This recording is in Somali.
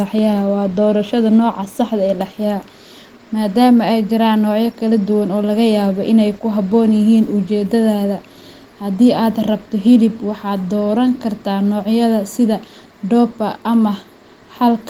laxyaha waa doorashada nooca saxda ah ee laxyaha, maadaama ay jiraan noocyo kala duwan oo laga yaabo inay ku habboon yihiin ujeedadaada. Haddii aad u rabto hilib, waxaad dooran kartaa noocyada sida Dorper ama , halka